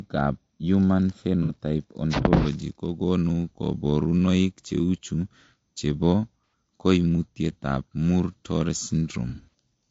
Human Phenotype Ontology kokonu koborunoik cheuchu chebo koimutietab Muir Torre syndrome .